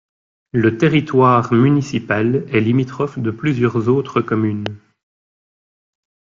Le territoire municipal est limitrophe de plusieurs autres communes.